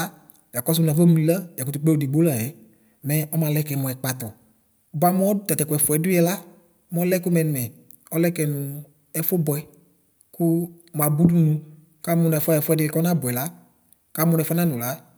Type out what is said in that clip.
yakɔsʋ ωʋ mʋ afɔmli la yakʋtʋ kple ɔlɔdigbo layɛ mɛ ɔmalɛkɛ mʋ ɛkpatʋ bʋamʋ tatɛkʋ ɛfʋɛ duyɛ la mɔlɛkʋ mɛmɛ ɔlɛkɛ nʋ ɛfʋbʋɛ kʋ mʋ aba ʋdʋnʋ kamʋ nʋ aƒɔxɛƒʋɛdi kɔnabʋɛ la kamʋωʋ ɛfʋɛ nanʋ la